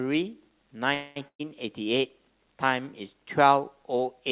nineteen eighty eight time is twelve O